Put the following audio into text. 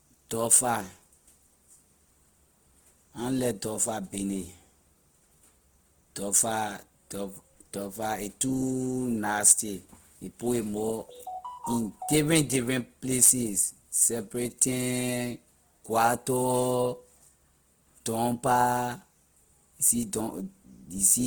Dufar I na like dufar business dufar dufa- dufar a too nasty a put a mouth in different different places septic tank gutter dump pah you see du- you see